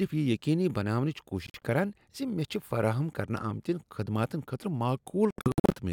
صرف یہ یقینی بناونٕچ کوٗشش کران ز مےٚ چھ فراہم کرنہٕ آمتیٚن خدماتن خٲطرٕ معقول قۭمت